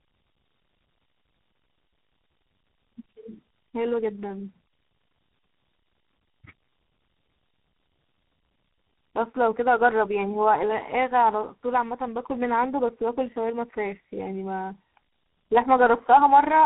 حلو جدا بس لو كده اجرب يعني هو الغاغا على طول عامه باكل من عنده بس باكل شاورما فراخ يعني ما لحمه جربتها مره